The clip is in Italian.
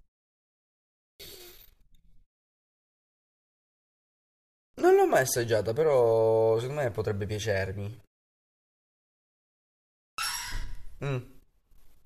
Non l'ho mai assaggiata, però secondo me potrebbe piacermi. Mm,